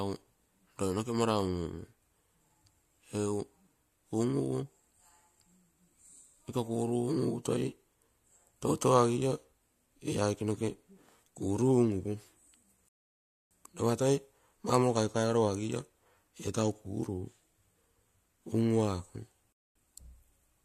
tegu roi noke mara unun, u egu un, ugu, iko kuuru un ugu. Toutou agio ia aike roke kuuru unun-uu, lopa toi maumorilo kaigorogu agio la tagu kuuru.